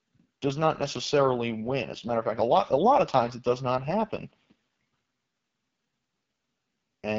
does not necessarily win. As a matter of fact, a lot a lot of times it does not happen. And